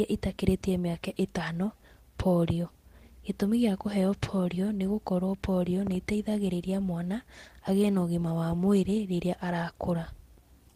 itakĩrĩtie mĩaka ĩtano polio. Gĩtũmi gĩa kũheo polio nĩ gũkorwo polio nĩ ĩteithagĩrĩria mwana agĩe na ũgima wa mwĩrĩ rĩrĩa arakũra.